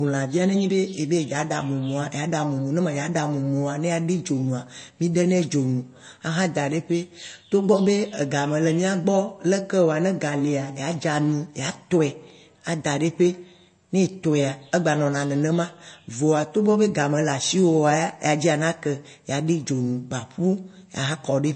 ʋulã via, ne abe yeaɖa mumua, aɖa mumua, ne aɖe dzo nua, mì ɖo nɛ dzonu aha daɖe ƒe. Togbɔ be ega me le mìagbɔ leke oa, ne ga lia, yea dza mì, ya tɔe ada ɖi ƒe, ne etɔa, egba nɔna nenema. Vɔa togbɔ be ga mele asiwo oa, ya dzi anake, ya ɖe dzonu ba ʋu ya ha kɔɖe